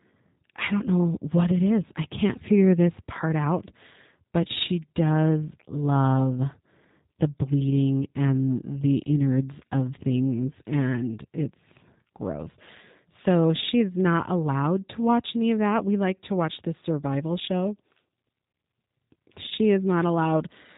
I don't know what it is. I can't figure this part out, but she does love the bleeding and the innards of things, and it's gross. So she's not allowed to watch any of that. We like to watch the survival show she is not allowed